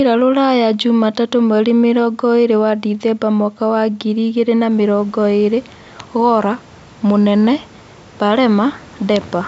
Rũraya Jumatatũ mweri mĩrongoĩrĩ wa Ndithemba mwaka wa ngiri igĩrĩ na mĩrongoĩrĩ: Gora, Munene, Barema, Depa